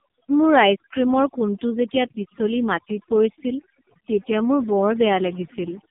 মোৰ আইচক্ৰীমৰ কোণটো যেতিয়া পিছলি মাটিত পৰিছিল তেতিয়া মোৰ বৰ বেয়া লাগিছিল।